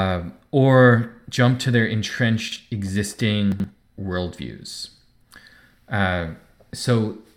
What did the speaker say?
or jump to their entrenched existing worldviews. Uh, so